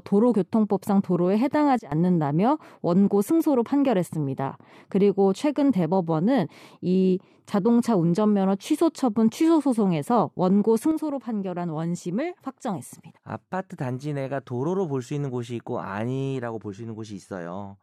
도로교통법상 도로에 해당하지 않는다며 원고 승소로 판결했습니다. 그리고 최근 대법원은 이 자동차 운전면허 취소 처분 취소 소송에서 원고 승소로 판결한 원심을 확정했습니다. 아파트 단지 내가 도로로 볼 수 있는 곳이 있고 아니라고 볼 수 있는 곳이 있어요.